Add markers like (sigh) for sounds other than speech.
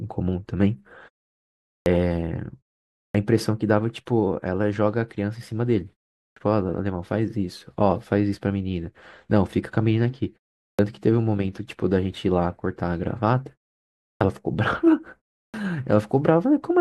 em comum também. É, a impressão que dava, tipo, ela joga a criança em cima dele. Tipo, ó, alemão, faz isso. Ó, faz isso pra menina. Não, fica com a menina aqui. Tanto que teve um momento, tipo, da gente ir lá cortar a gravata. Ela ficou (laughs) brava. Ela ficou brava, falei, como